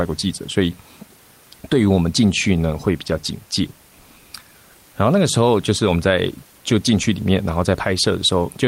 国记者，所以对于我们进去呢，会比较警戒。然后那个时候，就是我们在就进去里面，然后在拍摄的时候，就